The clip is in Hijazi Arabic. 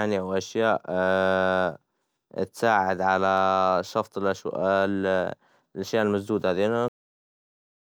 يعنى أو أشياء تساعد على شفط ال - الأشياء المسدونة لينك